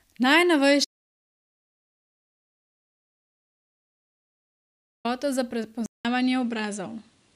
Najnovejše slepoto za prepoznavanje obrazov.